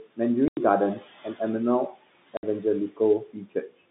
Mandarin Gardens and Emmanuel Evangelical Free Church